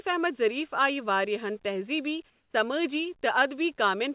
احمد ظریف آے واریاہن تہزیٖبی، سَمأجی تہٕ ادَبی کامین